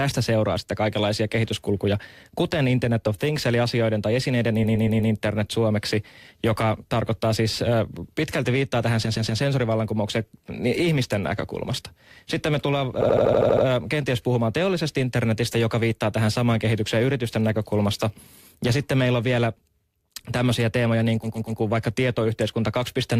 tästä seuraa sitten kaikenlaisia kehityskulkuja, kuten Internet of Things eli asioiden tai esineiden internet suomeksi, joka tarkoittaa siis pitkälti viittaa tähän sensorivallankumoukseen niin ihmisten näkökulmasta. Sitten me tullaan kenties puhumaan teollisesti internetistä, joka viittaa tähän samaan kehitykseen yritysten näkökulmasta. Ja sitten meillä on vielä tämmöisiä teemoja niin kuin vaikka tietoyhteiskunta 2.0